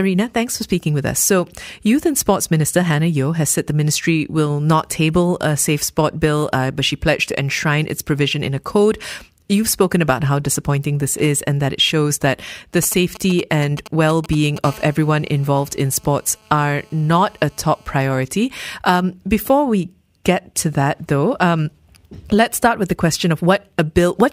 Sarina, thanks for speaking with us. So, Youth and Sports Minister Hannah Yeoh has said the ministry will not table a safe sport bill, uh, but she pledged to enshrine its provision in a code. You've spoken about how disappointing this is and that it shows that the safety and well being of everyone involved in sports are not a top priority. Um, before we get to that, though, um, Let's start with the question of what a bill what